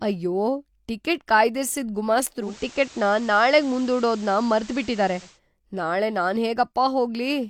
ಅಯ್ಯೋ! ಟಿಕೆಟ್ ಕಾಯ್ದಿರಿಸಿದ್ ಗುಮಾಸ್ತರು ಟಿಕೆಟ್‌ನ ನಾಳೆಗ್ ಮುಂದೂಡೋದ್ನ ಮರ್ತ್‌ಬಿಟಿದಾರೆ. ನಾಳೆ ನಾನ್ಹೇಗಪ್ಪ ಹೋಗ್ಲಿ?